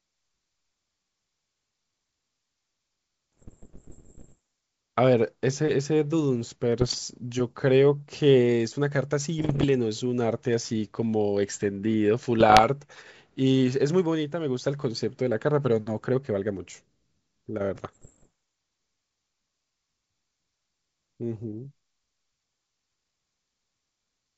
A ver, ese, ese Dudunsparce, yo creo que es una carta simple, no es un arte así como extendido, full art. Y es muy bonita, me gusta el concepto de la carta, pero no creo que valga mucho, la verdad. Ujú.